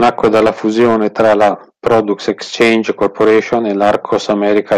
Nacque dalla fusione tra la Products Exchange Corporation e l'Arcos-America